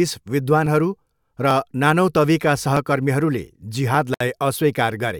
हदिस विद्वान्हरू र नानौतवीका सहकर्मीहरूले जिहादलाई अस्वीकार गरे।